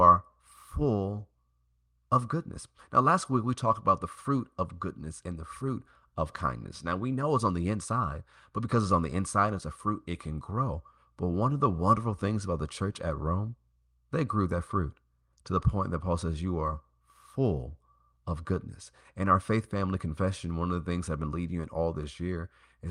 are full of goodness. Now, last week we talked about the fruit of goodness and the fruit of kindness. Now, we know it's on the inside, but because it's on the inside, it's a fruit, it can grow. But one of the wonderful things about the church at Rome, they grew that fruit to the point that Paul says, You are full of goodness. In our faith family confession, one of the things I've been leading you in all this year is